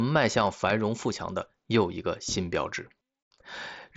们迈向繁荣富强的又一个新标志。让